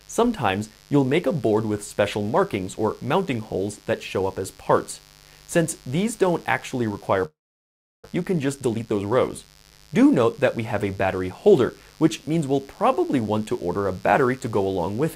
Sometimes you'll make a board with special markings or mounting holes that show up as parts. Since these don't actually require you can just delete those rows do note that we have a battery holder, which means we'll probably want to order a battery to go along with